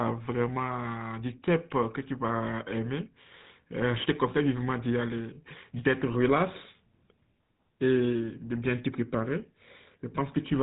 vraiment du type que tu vas aimer. Euh, je te conseille vivement d'y aller, d'être relax et de bien te préparer. Je pense que tu vas